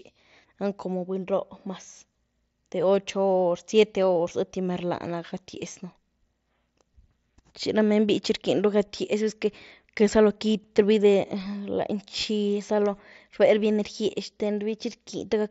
danunu como buny róh mëz de ocho hor, siete hor zëty mer lá na gatdyazinú, txi ra miny bítxy rquiny rú gatdyazy esque que zalóh quit rabi de laytxi za’lo, rbé raby energía xten rabi, txi rquiny, te